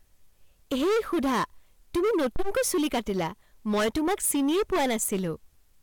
হেই সুধা, তুমি নতুনকৈ চুলি কাটিলা! মই তোমাক চিনিয়েই পোৱা নাছিলোঁ!